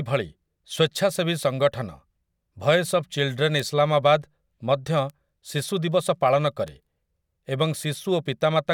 ସେହିଭଳି, ସ୍ୱେଚ୍ଛାସେବୀ ସଙ୍ଗଠନ, 'ଭଏସ୍ ଅଫ୍ ଚିଲଡ୍ରେନ ଇସଲାମାବାଦ', ମଧ୍ୟ ଶିଶୁ ଦିବସ ପାଳନ କରେ ଏବଂ ଶିଶୁ ଓ ପିତାମାତାଙ୍କ